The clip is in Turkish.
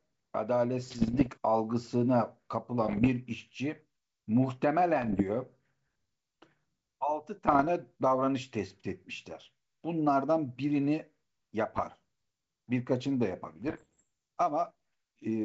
adaletsizlik algısına kapılan bir işçi muhtemelen diyor 6 tane davranış tespit etmişler. Bunlardan birini yapar. Birkaçını da yapabilir. Ama e,